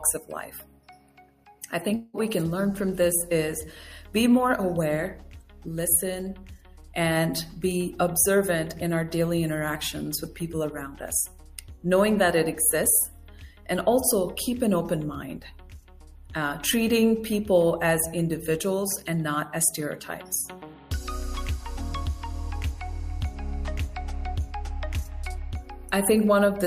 of life. I think we can learn from this is be more aware, listen, and be observant in our daily interactions with people around us. Knowing that it exists and also keep an open mind, uh, treating people as individuals and not as stereotypes. I think one of the